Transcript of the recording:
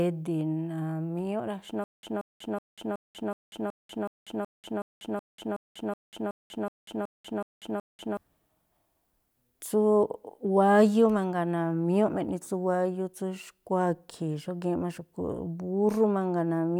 xedi̱, namíñúꞌ ráxnúꞌ tsú wáyú mangaa, namíñúꞌ má eꞌni tsú wáyú, tsú xkú akhi̱i̱, xógíínꞌ má xu̱kúꞌ, búrrú mangaa namíñúꞌ